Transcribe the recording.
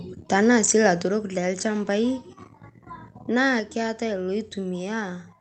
tana siii laaturoke le lchambai naa keetai loitumia